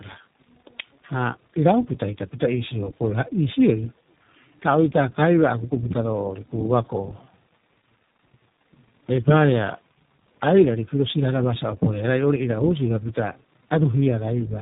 Ha iraupita hita pita iisio hokoeu, ha iisioi ta oitaa kaibaa kakukupita roo'ore kuubako'o, Eipaareh, aairari piro sira- haraba opore- haraiu oo'ore irau husiro, hapita a ruhiaraibaa.